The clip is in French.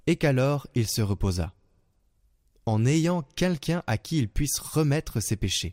et qu'alors il se reposa. En ayant quelqu'un à qui il puisse remettre ses péchés.